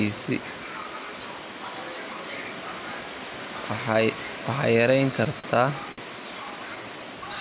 waxay yareyn kartaa